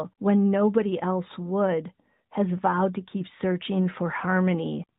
when nobody else would, has vowed to keep searching for Harmony.